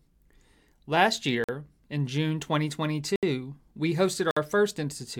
Last year, in June 2022, we hosted our first institute,